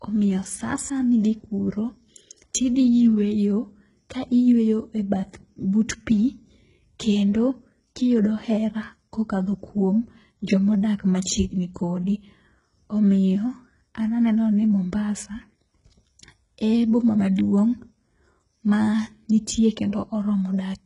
Omiyo sa asaya midhi kuro tidhi yweyo, ka iyweyo e bath but pi kendo kiyudo hera kokadho kuom jomodak machiegni kodi. Omiyo an aneno ni Mumbasa e boma maduong' ma nitie kendo oromo dakie